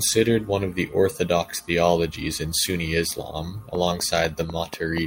considered one of the orthodox theologies in Sunni Islam, alongside the Maturidi.